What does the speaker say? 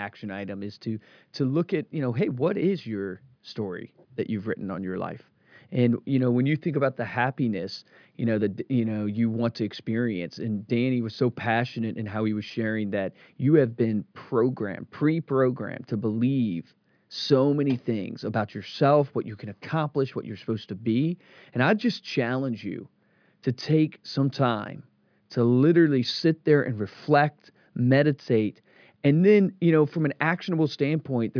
action item is to to look at, you know, hey, what is your story that you've written on your life? And you know, when you think about the happiness, you know that you know you want to experience. And Danny was so passionate in how he was sharing that you have been programmed, pre-programmed to believe so many things about yourself, what you can accomplish, what you're supposed to be. And I just challenge you to take some time to literally sit there and reflect, meditate. And then, you know, from an actionable standpoint,